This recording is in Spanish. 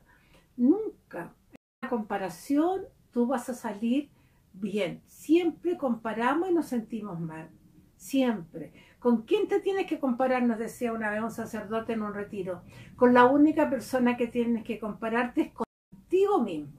nunca comparación tú vas a salir bien. Siempre comparamos y nos sentimos mal. Siempre. ¿Con quién te tienes que comparar? Nos decía una vez un sacerdote en un retiro. Con la única persona que tienes que compararte es contigo mismo.